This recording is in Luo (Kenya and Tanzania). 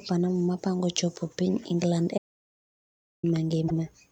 Panama mapango chapo piny Ingland mangima